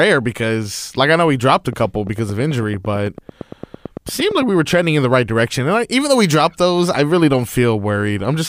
rare because, like, I know we dropped a couple because of injury, but seemed like we were trending in the right direction. And I, even though we dropped those, I really don't feel worried. I'm just